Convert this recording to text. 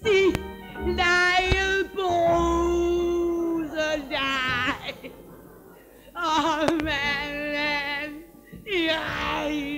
de legede Oh, man. man Nein,